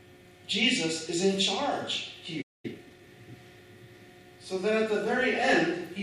Jesus is in charge here. So that at the very end, he